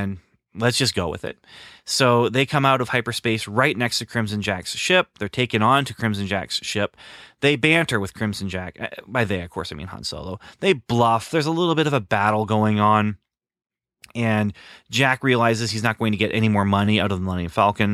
let's just go with it. So they come out of hyperspace right next to Crimson Jack's ship. They're taken on to Crimson Jack's ship. They banter with Crimson Jack. Uh, by they, of course, I mean Han Solo. They bluff. There's a little bit of a battle going on. And Jack realizes he's not going to get any more money out of the Millennium Falcon.